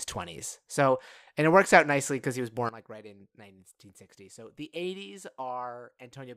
twenties. So and it works out nicely because he was born like right in 1960. So the 80s are Antonio